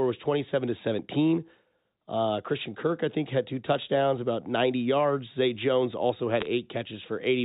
was 27 to 17. Uh, Christian Kirk, I think, had two touchdowns, about 90 yards. Zay Jones also had eight catches for 80